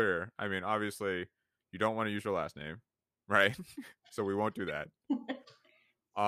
clear. I mean, obviously, you don't want to use your last name, right? so we won't do that.